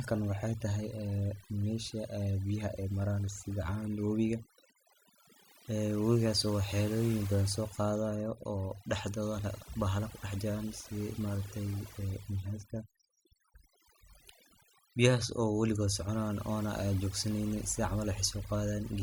halkan waxay tahay ee mesha biyaha ay maraan sida camal wabiga ee wabigas oo waxyaloyin badan so qaadayo oo daxdooda bahala ku dax jiran sidi ma aragte ee masaska biyahas oo waliba soconayo oona jogsaneynin sida camal waxay so qadayan